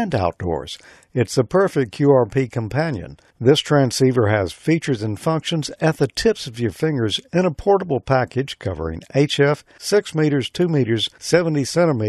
and outdoors. It's the perfect QRP companion. This transceiver has features and functions at the tips of your fingers in a portable package covering HF, 6 meters, 2 meters, 70 centimeters,